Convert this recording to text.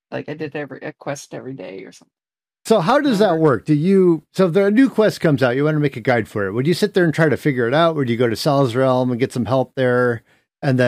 like I did every a quest every day or something. So how does that work? Do you so if there a new quest comes out, you want to make a guide for it. Would you sit there and try to figure it out? or Would you go to Sal's Realm and get some help there and